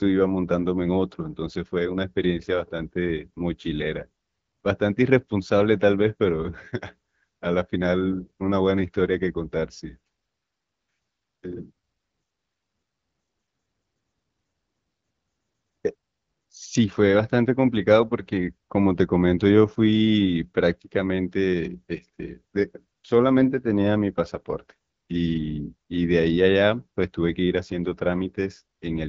iba montándome en otro. Entonces fue una experiencia bastante mochilera. Bastante irresponsable tal vez, pero a la final una buena historia que contar, sí. Eh, Sí, fue bastante complicado porque, como te comento, yo fui prácticamente, este, de- solamente tenía mi pasaporte y, y de ahí a allá, pues tuve que ir haciendo trámites en el